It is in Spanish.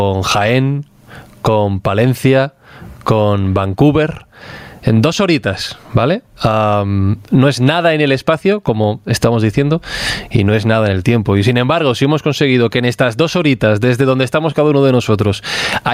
Jaén, con Palencia, con Vancouver, en dos horitas, ¿vale? no es nada en el espacio, como estamos diciendo, y no es nada en el tiempo. Y sin embargo, si hemos conseguido que en estas dos horitas, desde donde estamos cada uno de nosotros,